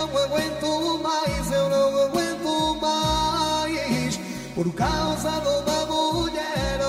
não aguento mais, eu não aguento mais, por causa do amor